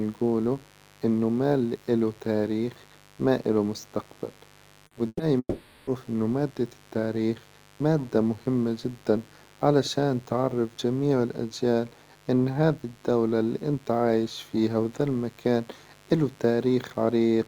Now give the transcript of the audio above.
يقولوا إنه إللي ما إله تاريخ ما إله مستقبل ودايما أشوف إن مادة التاريخ مادة مهمة جدا، علشان تعرف جميع الأجيال إن هذي الدولة إللي إنت عايش فيها وذا المكان إله تاريخ عريق